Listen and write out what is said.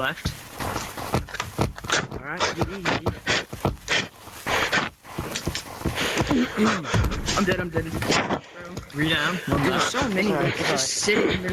left. All right. Easy, easy. I'm dead. I'm dead. There's so many just sitting. They're